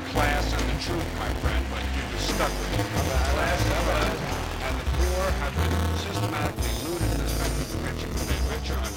class and the truth, my friend, but you're just stuck with it. I'm a, class i am am and the poor have been systematically looted in this country. The rich have been made richer under